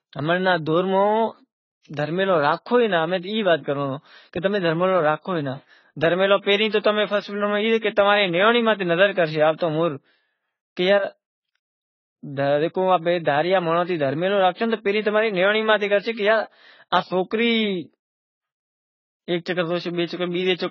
امڑے دور میں دھرمیلو راکھو ئی نہیں۔ دھرمیلو پہریں تو تماری نیانڑی ماتھے نظر کرسے۔